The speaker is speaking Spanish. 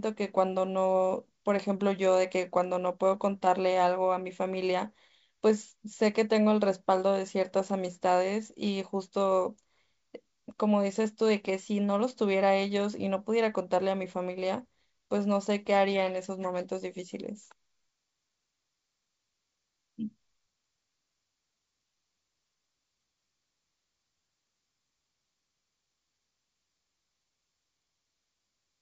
que cuando no, por ejemplo, yo de que cuando no puedo contarle algo a mi familia, pues sé que tengo el respaldo de ciertas amistades y justo como dices tú de que si no los tuviera ellos y no pudiera contarle a mi familia, pues no sé qué haría en esos momentos difíciles.